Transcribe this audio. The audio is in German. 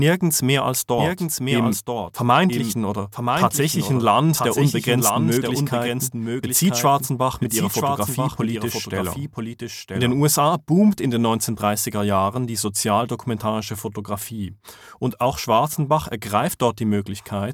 nirgends mehr als dort, im vermeintlichen oder tatsächlichen Land der unbegrenzten Möglichkeiten, bezieht Schwarzenbach mit ihrer Fotografie politisch Stellung. In den USA boomt in den 1930er Jahren die sozialdokumentarische Fotografie und auch Schwarzenbach ergreift dort die Möglichkeit,